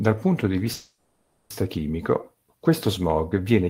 Dal punto di vista chimico, questo smog viene